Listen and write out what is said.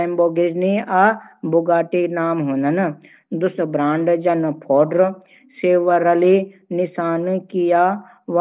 लैम्बॉर्गिनी, आ बुगाटी के नाम प्रमुख ह्वेन। दूसर ब्रांड जैंसे फोर्ड, शेवरले, निसान, किया,